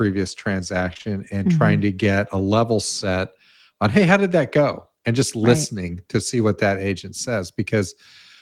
previous transaction and mm-hmm. trying to get a level set on hey, how did that go? And just listening right. to see what that agent says because